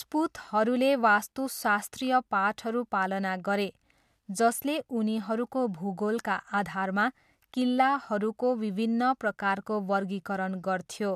राजपूतहरूले वास्तुशास्त्रीय पाठहरू पालना गरे जसले उनीहरूको भूगोलका आधारमा किल्लाहरूको विभिन्न प्रकारको वर्गीकरण गर्थ्यो।